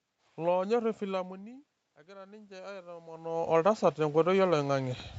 Ilonyor filamuni, egira ninje aitomonoo oltasat tenkoitoi oloing'ang'e.